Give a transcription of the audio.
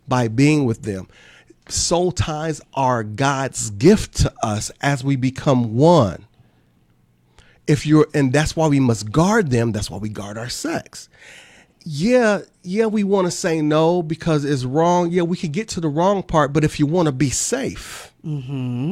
by being with them. Soul ties are God's gift to us as we become one. If you're, and that's why we must guard them, that's why we guard our sex. Yeah, yeah, we want to say no because it's wrong. Yeah, we can get to the wrong part, but if you want to be safe, mm-hmm.